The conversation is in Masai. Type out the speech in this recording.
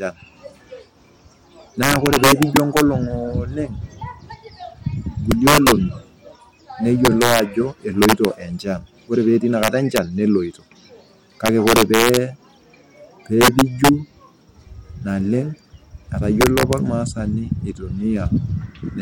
Naa kore peepiju enkolong ooleng' nkule olong'i niyolou ajo eloito enchan, ore petii inakata enchan neloito, kake kore pepiju naleng etalyiolo apa ilmaasani eitumiya